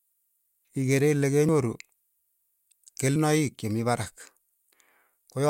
ikere ile kenyoru kelunoiik che mii parak, ko